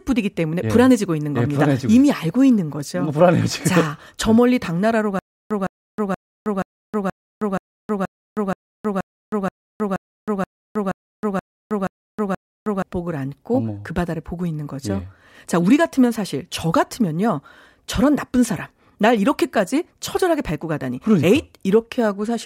뿌디기 때문에 예. 불안해지고 있는 예, 겁니다. 예, 이미 알고 있는 거죠. 뭐 불안해요, 지금. 자, 저 멀리 당나라로 법복을 안고 어머. 그 바다를 보고 있는 거죠. 예. 자, 우리 같으면 사실 저 같으면요. 저런 나쁜 사람 날 이렇게까지 처절하게 밟고 가다니. 그러니까. 에잇 이렇게 하고 사실은